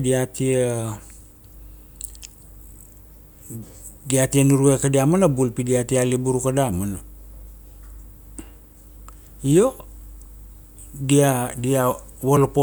dia tia, diatia `nurvue kadaia mana bul pi diatia, libur uka damana. Io, dia dai varlopone